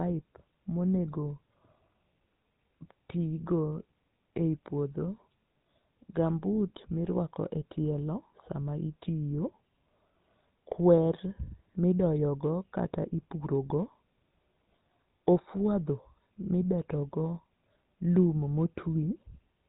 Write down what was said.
pipe monego ti go ei puodho, gambut mirwako e tielo sama itiyo, kwer midoyogo kata ipurogo, ofwadho mobetogo lum motwi,